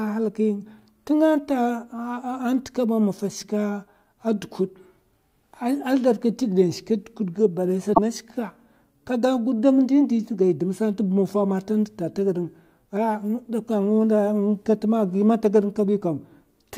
ahalaki tenga anta a maffa ashke a dukud, a zlarka te gide ashke a dukud, gudam ndohi nte geidam se maffahi amman ta gaɓ nga kat ma,